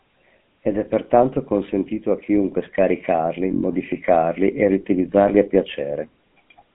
Ed è pertanto consentito a chiunque scaricarli, modificarli e riutilizzarli a piacere.